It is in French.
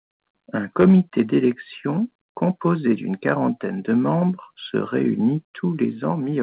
Un comité d'élection, composé d'une quarantaine de membres, se réunit tous les ans